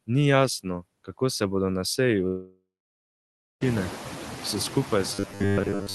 Ni jasno, kako se bodo na seji skupine, ki so skupaj s Trilarjevo